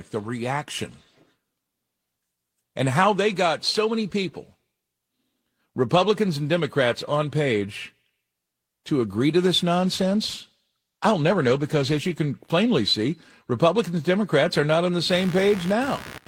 the reaction and how they got so many people, Republicans and Democrats on page, to agree to this nonsense? I'll never know because, as you can plainly see, Republicans and Democrats are not on the same page now